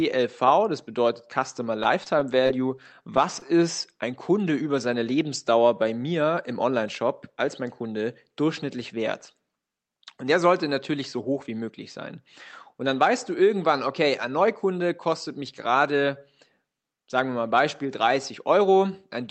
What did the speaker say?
CLV, das bedeutet Customer Lifetime Value. Was ist ein Kunde über seine Lebensdauer bei mir im Online-Shop als mein Kunde durchschnittlich wert? Und der sollte natürlich so hoch wie möglich sein. Und dann weißt du irgendwann, okay, ein Neukunde kostet mich gerade, sagen wir mal Beispiel, 30 Euro. Ein